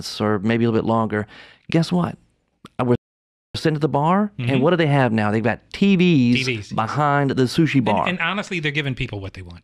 or maybe a little bit longer. Guess what? we're sitting at the bar, mm-hmm. and what do they have now? They've got TVs, TVs behind the sushi bar. And, and, honestly, they're giving people what they want,